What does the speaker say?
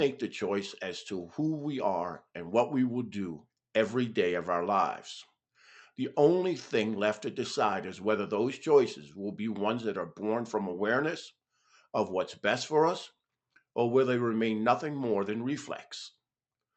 make the choice as to who we are and what we will do every day of our lives. The only thing left to decide is whether those choices will be ones that are born from awareness of what's best for us or will they remain nothing more than reflex?